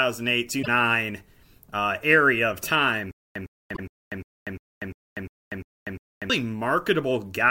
2008, 2009 uh, area of time, really marketable